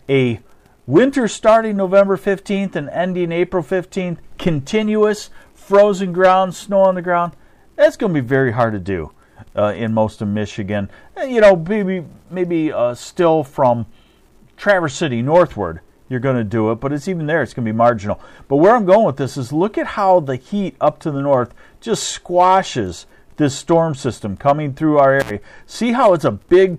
a winter starting November 15th and ending April 15th, continuous frozen ground, snow on the ground, that's going to be very hard to do uh, in most of Michigan. You know, maybe, maybe uh, still from Traverse City northward, you're going to do it, but it's even there, it's going to be marginal. But where I'm going with this is look at how the heat up to the north just squashes this storm system coming through our area. See how it's a big